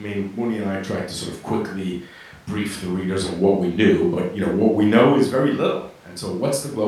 mean, Muni and I tried to sort of quickly brief the readers on what we knew, but you know, what we know is very little. And so, what's the global